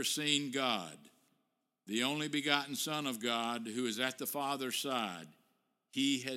seen God, the only begotten Son of God, who is at the Father's side. He has